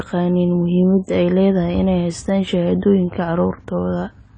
yaqaaniin muhiimadda ay leedahay in ay haystaan ??shahaadooyinka carruurtooda.